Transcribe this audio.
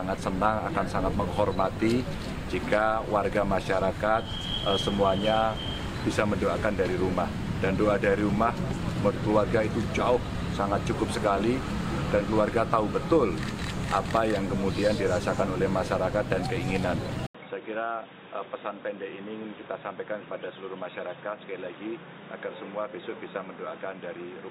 sangat senang, akan sangat menghormati jika warga masyarakat eh, semuanya bisa mendoakan dari rumah. Dan doa dari rumah menurut keluarga itu jauh sangat cukup sekali dan keluarga tahu betul apa yang kemudian dirasakan oleh masyarakat dan keinginan. Saya kira eh, pesan pendek ini kita sampaikan kepada seluruh masyarakat sekali lagi agar semua besok bisa mendoakan dari